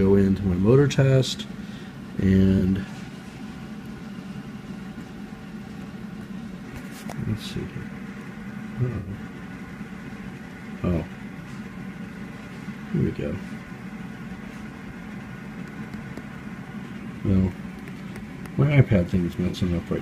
go into my motor test and let's see here. Mm-hmm. Oh. Here we go. Well, my iPad thing is messing up right